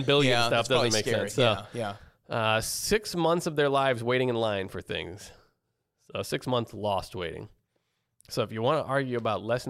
billion yeah, stuff doesn't make scary. sense. So, yeah. yeah. Uh, six months of their lives waiting in line for things. So six months lost waiting. So if you want to argue about lessons